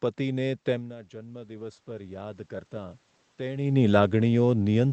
પતિને તેમના જન્મદિવસ પર યાદ કરતાં તેણીની લાગણીઓ નિયંત્રણ